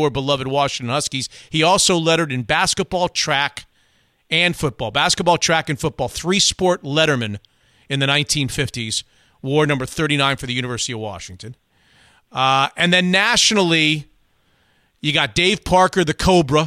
beloved Washington Huskies. He also lettered in basketball, track, and football. Basketball, track, and football. Three sport letterman in the 1950s. War number 39 for the University of Washington. Uh, and then nationally, you got Dave Parker, the Cobra,